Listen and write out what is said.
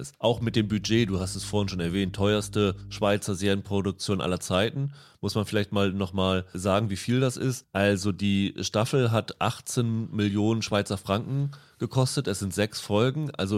ist. Auch mit dem Budget, du hast es vorhin schon erwähnt, teuerste Schweizer Serienproduktion aller Zeiten, muss man vielleicht mal nochmal sagen, wie viel das ist. Also die Staffel hat 18 Millionen Schweizer Franken gekostet, es sind sechs Folgen, also